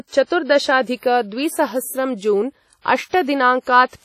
चतुर्दशाधिक द्विसहस्रं जून् अष्ट दिनाङ्कात्